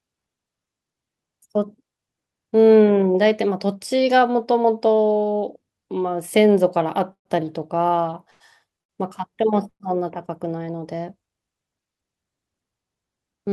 そうん、大体、まあ、土地がもともと、まあ、先祖からあったりとか、まあ、買ってもそんな高くないので。う